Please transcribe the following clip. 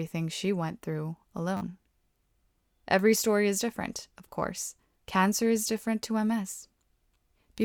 everything she went through alone. Every story is different, of course. Cancer is different to MS.